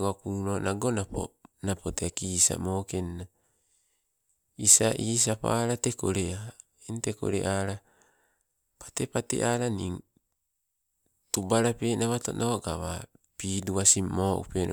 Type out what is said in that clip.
kuuno nago napo, napo tee kisa mokenna isa isapala tee kolea, eng te kole ala, pate pate ala ning tubalapenawa to no pawa. Pidu asing mo upeno